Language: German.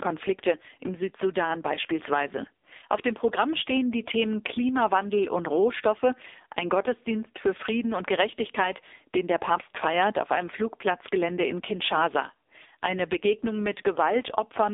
Konflikte im Südsudan beispielsweise. Auf dem Programm stehen die Themen Klimawandel und Rohstoffe, ein Gottesdienst für Frieden und Gerechtigkeit, den der Papst feiert auf einem Flugplatzgelände in Kinshasa. Eine Begegnung mit Gewaltopfern